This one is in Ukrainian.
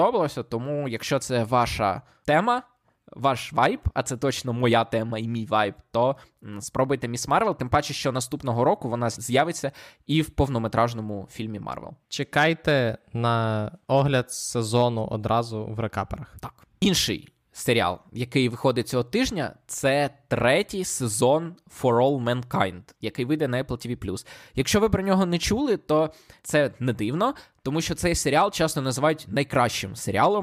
сподобалося. Тому, якщо це ваша тема, ваш вайб, а це точно моя тема і мій вайб, то спробуйте Міс Марвел. Тим паче, що наступного року вона з'явиться і в повнометражному фільмі Марвел. Чекайте на огляд сезону одразу в рекаперах. Так. Інший серіал, який виходить цього тижня. Це третій сезон For All Mankind, який вийде на Apple TV+. Якщо ви про нього не чули, то це не дивно, тому що цей серіал часто називають найкращим серіалом,